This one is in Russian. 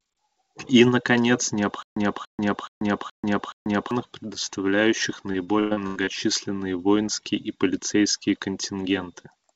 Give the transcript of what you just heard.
И, наконец, необходимо странах, предоставляющих наиболее многочисленные воинские и полицейские контингенты.